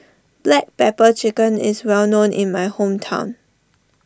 Black Pepper Chicken is well known in my hometown